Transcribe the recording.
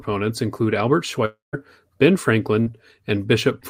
proponents included Albert Schweitzer, Ben Franklin, and Bishop